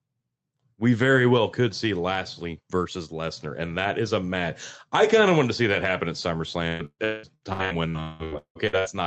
we very well could see Lashley versus Lesnar, and that is a match. I kind of wanted to see that happen at SummerSlam, but as time went on, we were like, okay, that's not